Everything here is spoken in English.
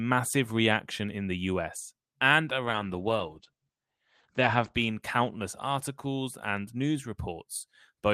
massive reaction in the US and around the world, there have been countless articles and news reports,